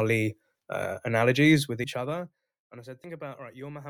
Ali uh, analogies with each other." And I said, "Think about right, you're Muhammad